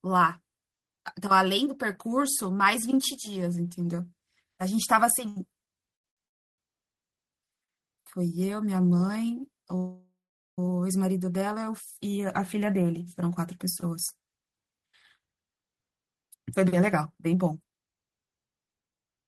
lá. Então, além do percurso, mais 20 dias, entendeu? A gente tava assim, foi eu, minha mãe, o ex-marido dela eu- e a filha dele. Foram quatro pessoas. Foi bem legal, bem bom.